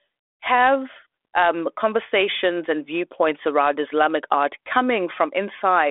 have um, conversations and viewpoints around Islamic art coming from inside